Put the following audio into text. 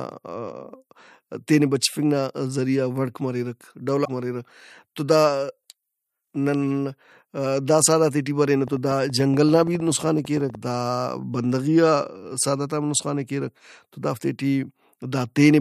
آ-آ- تینے بچفنگ نا ذریعہ وڑک مریرہ، ڈولاک مریرہ۔ تو دا نن داساناتے ٹی برینہ تو دا جنگل نا بھی نسخان ئے کیرہ دا بدغیئا سہدارتام نسخان ئے کیرہ تو دافتے ٹی دا تینے